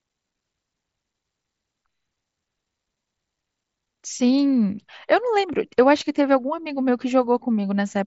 Sim, eu não lembro. Eu acho que teve algum amigo meu que jogou comigo nessa